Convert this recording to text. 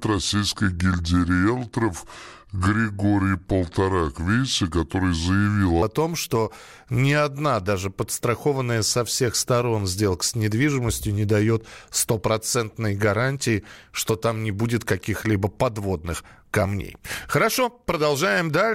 Российской гильдии риэлторов Григорий Полторак видите, который заявил о том, что ни одна, даже подстрахованная со всех сторон сделка с недвижимостью не дает стопроцентной гарантии, что там не будет каких-либо подводных камней. Хорошо, продолжаем дальше.